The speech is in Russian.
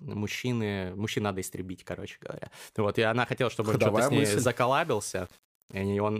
мужчины, мужчин надо истребить, короче говоря. Вот, и она хотела, чтобы он что-то с ней заколабился и он